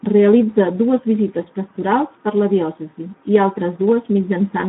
Realitza dues visites pastorals per la diòcesi, i altres dues mitjançant